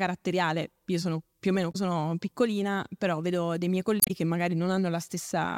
caratteriale, io sono più o meno sono piccolina, però vedo dei miei colleghi che magari non hanno la stessa